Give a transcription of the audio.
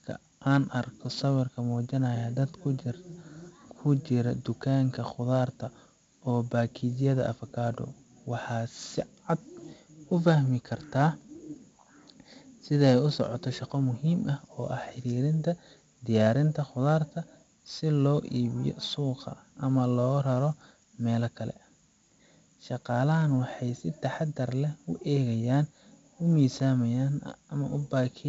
aan aragno sawirka muujinaya dad ku jira dukaanka khudaarta oo baakayaynaya avocado, waxa aan si cad u fahmi karnaa in ay socoto shaqo muhiim ah oo la xiriirta diyaarinta khudaarta si loogu iibiyo suuqa ama loo raro meel kale. Shaqaalahan waxay si taxaddar leh u eegayaan, u miisaamayaan, una